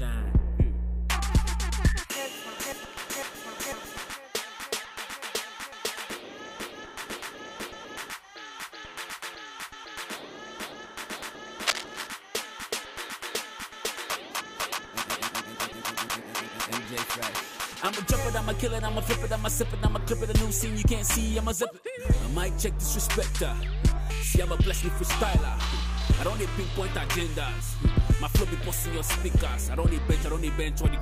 shine. DJ Fresh. I'ma jump it, I'ma kill it, I'ma flip it, I'ma sip it, I'ma clip it. A new scene you can't see, I'ma zip it. I might check disrespecter. See, I'm going to bless a blessed freestyler. I don't need pinpoint agendas. My flow be busting your speakers. I don't need bench, I don't need bench, or they